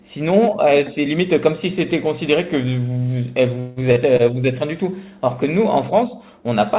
Sinon, euh, c'est limite comme si c'était considéré que vous, eh, vous êtes, euh, vous êtes rien du tout. Alors que nous, en France, on n'a pas